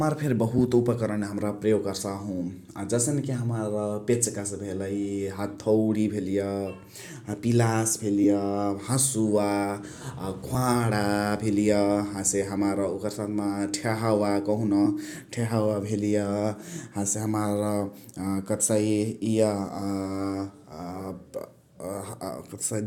हमार फेरी बहुत उपरन हमरा प्रयोग कर्साहु । जसने कि हमार पेचकस भेलइ, हथउणी भेलिय, पिलास भेलिय, हसुवा, अ ख्वाणा भेलिय । हसे हमार ओकर साथमा ठेहवा कहुन ठ्याहावाअ भेलिय । हसे हमार कथसाइ इअ अ कथसाइ